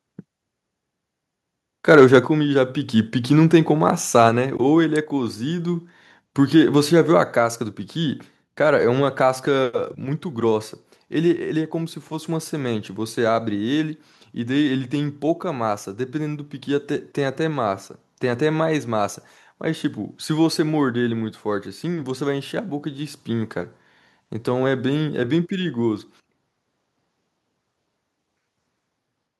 Cara, eu já comi já piqui. Piqui não tem como assar, né? Ou ele é cozido, porque você já viu a casca do piqui? Cara, é uma casca muito grossa. Ele, ele é como se fosse uma semente. Você abre ele e daí ele tem pouca massa. Dependendo do piqui, até- tem até massa. Tem até mais massa. Mas, tipo, se você morder ele muito forte assim, você vai encher a boca de espinho, cara. Então é bem, é bem perigoso.